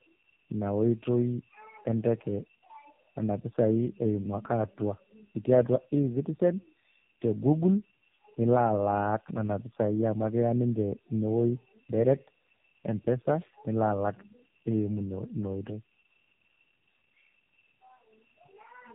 ina oitoi enteke nena pisai eimu ake atua, itii atua E citizen te gugul nilo alak nena pisai amu ekiya ninje inewoji direct mpesa nilo alak eimu ina oitoi.